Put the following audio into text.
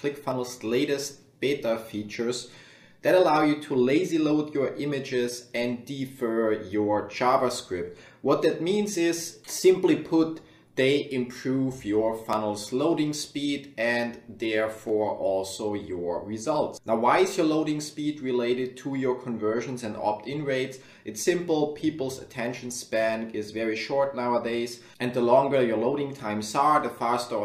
ClickFunnels latest beta features that allow you to lazy load your images and defer your JavaScript. What that means is, simply put, they improve your funnel's loading speed and therefore also your results. Now, why is your loading speed related to your conversions and opt-in rates? It's simple. People's attention span is very short nowadays. And the longer your loading times are, the faster or